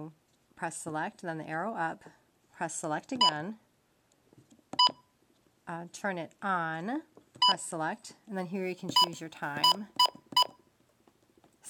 press select, then the arrow up, press select again, uh, turn it on, press select, and then here you can choose your time.